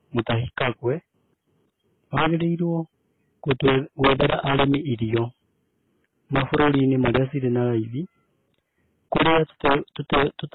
Mũtahi Kagwe, wagĩrĩirũo gũtũ gwethera arĩmi irio, mabũrũri-inĩ marĩa cirĩ na raithi, kũrĩa